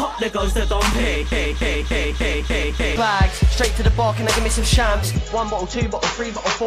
Pop there goes the Don P. bags. Straight to the bar, can I give me some shams? One bottle, two bottle, three bottle,